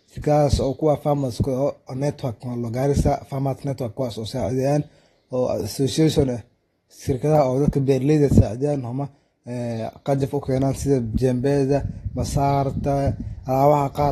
Shirkadahas kuwas oo farmers, Garissa farmers network kuwas oo sacideyan ,oo association eh ,shirkadahas oo dadka beraleyda sacideyan ama qajaf u kenan sidha jembeda ,masarta alabaha qaar